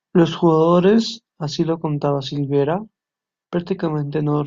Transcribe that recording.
Los jugadores, así lo contaba Silvera, prácticamente no